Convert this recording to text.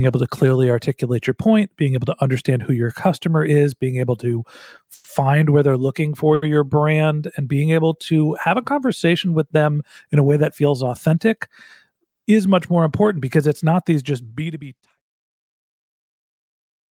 able to clearly articulate your point, being able to understand who your customer is, being able to find where they're looking for your brand, and being able to have a conversation with them in a way that feels authentic is much more important because it's not these just B2B titans doing their sumo wrestling